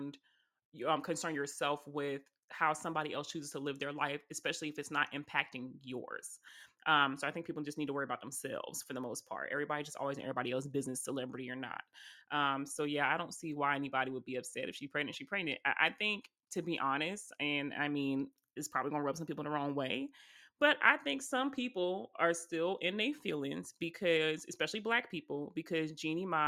um, concern yourself with how somebody else chooses to live their life, especially if it's not impacting yours. Um, so I think people just need to worry about themselves for the most part. Everybody just always in everybody else's business, celebrity or not. Um, so yeah, I don't see why anybody would be upset if she pregnant. She pregnant. I, I think to be honest, and I mean, it's probably gonna rub some people the wrong way. But I think some people are still in their feelings because, especially black people, because Jeannie Mai